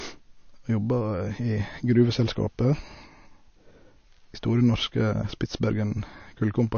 Jobba i gruveselskapet, i Store Norske Spitsbergen Kulkompani.